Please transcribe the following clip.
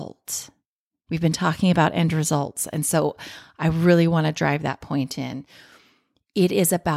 We've been talking about end results. And so I really want to drive that point in. It is about